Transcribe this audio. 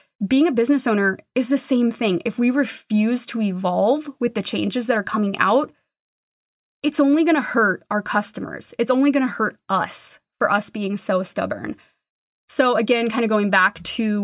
Being a business owner is the same thing. If we refuse to evolve with the changes that are coming out, it's only going to hurt our customers. It's only going to hurt us for us being so stubborn. So again, kind of going back to